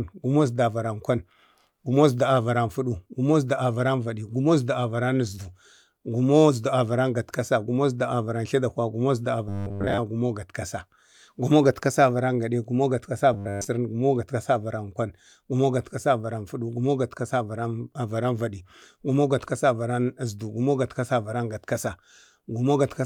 gumo ezdu avəran kwan, gumo ezdu avaran fudu, gumo ezdu avaran vadi, gumo ezdu avəran ezdu. gumon ezdu avaron gatkasa, gumo ezdu avaron gatkasa, gumo gatkasa avaran gaɗe, gumo gatkasa avaran saran, gumo gatkasa avaran kwan, gumo gatkasa avaran fudu, gumo gatkasa avaran vadi gumo gatkasa avaran ezdu gumo gatkasa avaron gatkasa, gumo gatkasa